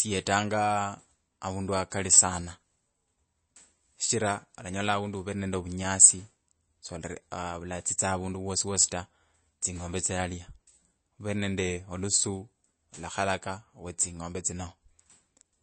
tsietanga avundu akali sana shichira olanyola aundi uvele nende vunyasi sola aaa vulatsaanga avundu wosi ta tsing’ombe tsilalia ukoele nende olusu olakhalaka owee tsing’ombe tsino